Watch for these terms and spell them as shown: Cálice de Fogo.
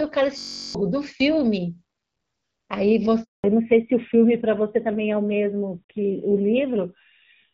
o Cálice Fogo, do filme. Aí, você, aí não sei se o filme para você também é o mesmo que o livro,